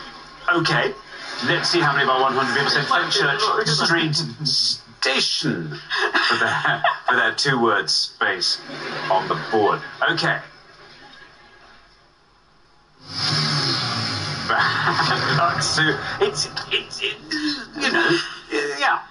Okay, let's see how many of our 100 people said Fenchurch Street Station for their, for their two word space on the board. Okay. Bad luck, Sue. It's, it's, it, you know yeah,